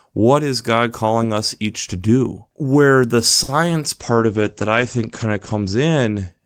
what is God calling us each to do? Where the science part of it that I think kind of comes in